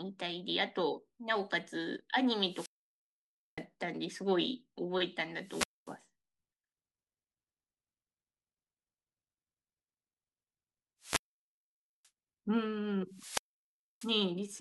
みたいで、あと、なおかつアニメったんですごい覚えたんだす。うん、ねえです。